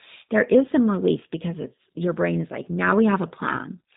There is some relief because it's your brain is like, now we have a plan.